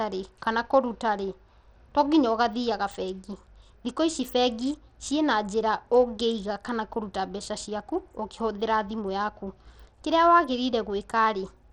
kana kũruta rĩ, to nginya ũgathiaga bengi. Thikũ ici bengi, ciĩna njĩra ũngĩiga kana kũruta mbeca ciaku, ũkĩhũthĩra thimũ yaku. Kĩrĩa waagĩrĩire gũĩka rĩ,